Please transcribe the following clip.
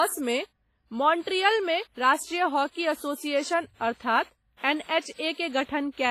दश मे मॉन्ट्रियलमे राष्ट्रीय हॉकी एसोसिएशन अर्थात एनएचए के गठन कयल